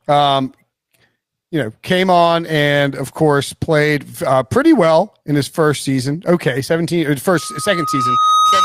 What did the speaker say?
Um, you know, came on and of course played uh, pretty well in his first season. Okay, seventeen uh, first second season, seventeen